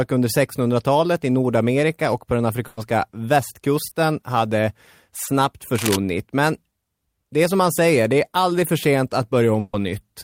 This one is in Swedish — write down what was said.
under 1600-talet i Nordamerika och på den afrikanska västkusten hade snabbt försvunnit. Men det är som man säger, det är aldrig för sent att börja om på nytt.